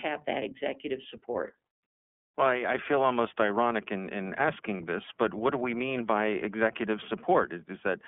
have that executive support. Well, I, I, feel almost ironic in, in asking this, but what do we mean by executive support? Is that